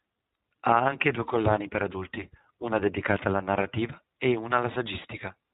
Ha anche due collane per adulti: una dedicata alla narrativa e una alla saggistica.